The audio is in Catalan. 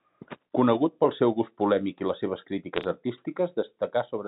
Conegut pel seu gust polèmic i les seves crítiques artístiques, destacà